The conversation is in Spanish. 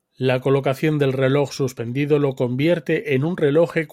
La colocación del reloj suspendido lo convierte en un reloj